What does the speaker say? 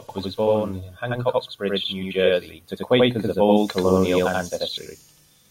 was born in Hancock's Bridge, New Jersey, to Quakers of old colonial ancestry.